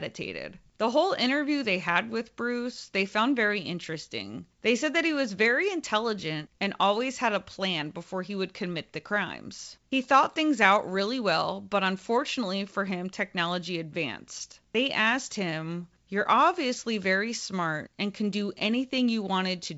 premeditated. The whole interview they had with Bruce, they found very interesting. They said that he was very intelligent and always had a plan before he would commit the crimes. He thought things out really well, but unfortunately for him, technology advanced. They asked him, You're obviously very smart and can do anything you wanted to